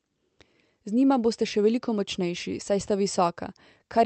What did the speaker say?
Z njima boste še veliko močnejši, saj sta visoka, kar